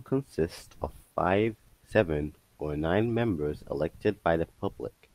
consists of five, seven, or nine members elected by the public.